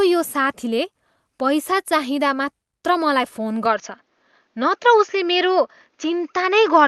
यो साथीले पैसा चाहिँदा मात्र मलाई फोन गर्छ नत्र उसले मेरो चिन्ता नै गर्दैन,